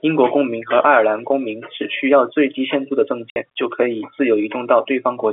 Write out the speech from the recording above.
英国公民和爱尔兰公民只需要最低限度的证件就可以自由移动到对方国